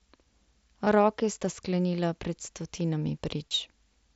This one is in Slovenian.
Roke sta sklenila pred stotinami prič.